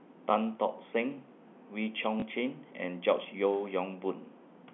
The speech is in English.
Tan Tock Seng Wee Chong Jin and George Yeo Yong Boon